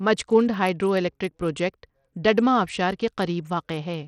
Machkund hydro electric project Duduma آبشار کے قریب واقع ہے۔